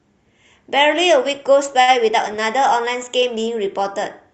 barely a week goes by without another online scam being reported